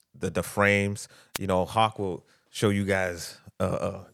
the the frames, you know, Hawk will show you guys uh, uh,